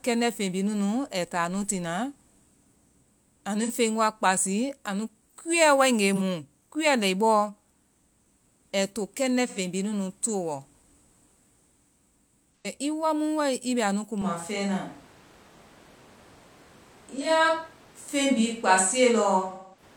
kɛndɛ feŋ bihi nunu anui taa nu tina, anifen wa kpasi, anu kuyɛ waegee mu. kuyɛ lɛ, bɔɔ, ai to kɛndɛ feŋ bihi nunu tooɔ. i wamu wae i bɛ anu kuma fɛɛna, yaa feŋ bihi kpasie lɔɔ,